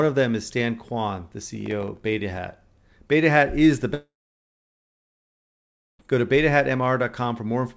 of them is Stan Kwan, the CEO of Beta Hat. Beta Hat is the Go to betahatmr.com for more